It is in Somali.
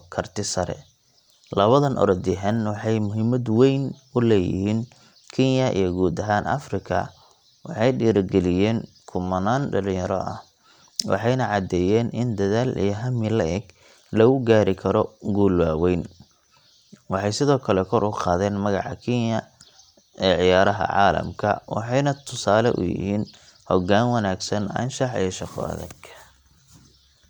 karti sare. Labadan orodyahan waxay muhiimad weyn u leeyihiin Kenya iyo guud ahaan Afrika. Waxay dhiirrigeliyeen kumannaan dhallinyaro ah, waxayna caddeeyeen in dadaal iyo hami la’eg lagu gaari karo guulo waaweyn. Waxay sidoo kale kor u qaadeen magaca Kenya ee ciyaaraha caalamka, waxayna tusaale u yihiin hoggaan wanaagsan, anshax, iyo shaqo adag.